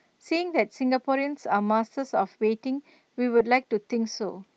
seeing that Singaporeans are masters of waiting we would like to think so